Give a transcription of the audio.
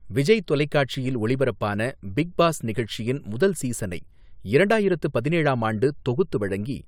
விஜய் தொலைக்காட்சியில் ஒளிபரப்பான Bigg Boss நிகழ்ச்சியின் முதல் சீசனை இரண்டாயிரத்து பதினேழாம் ஆண்டு தொகுத்து வழங்கி